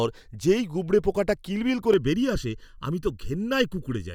পর যেই গুবড়ে পোকাটা কিলবিল করে বেরিয়ে আসে, আমি তো ঘেন্নায় কুঁকড়ে যাই।